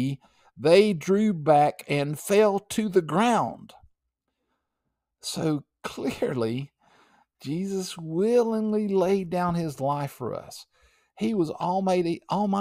they drew back and fell to the ground. So clearly, Jesus willingly laid down his life for us. He was Almighty, Almighty